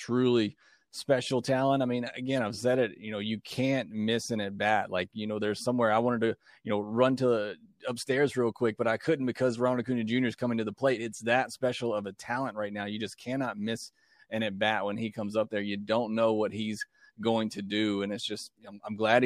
truly special talent. I mean, again, I've said it, you know, you can't miss an at bat. Like, you know, there's somewhere I wanted to, you know, run to the upstairs real quick, but I couldn't because Ronald Acuna Jr. is coming to the plate. It's that special of a talent right now. You just cannot miss an at bat when he comes up there. You don't know what he's going to do. And it's just, I'm, I'm glad